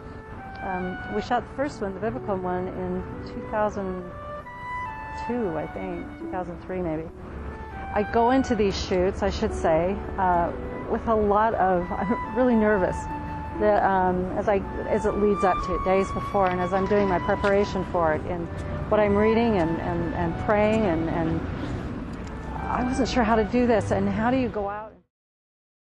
Um, we shot the first one, the biblical one, in 2002, I think, 2003 maybe. I go into these shoots, I should say, uh, with a lot of, I'm really nervous that um, as I as it leads up to it, days before, and as I'm doing my preparation for it, and what I'm reading and and, and praying, and and I wasn't sure how to do this, and how do you go out and find